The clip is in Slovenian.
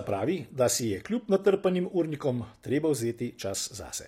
pravi, da si je kljub natrpanim urnikom treba vzeti čas zase.